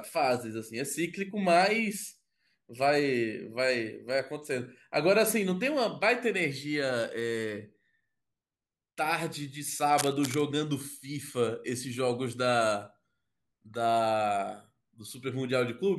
fases assim, é cíclico, mas vai, vai, vai acontecendo. Agora, assim, não tem uma baita energia é, tarde de sábado jogando FIFA, esses jogos da da, do Super Mundial de Clubes,